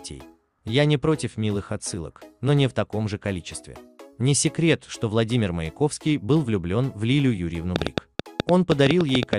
детей. Я не против милых отсылок, но не в таком же количестве. Не секрет, что Владимир Маяковский был влюблен в Лилю Юрьевну Брик. Он подарил ей